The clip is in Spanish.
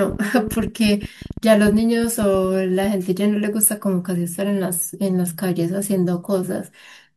no, porque ya los niños o la gente ya no le gusta como casi estar en las, en las calles haciendo cosas.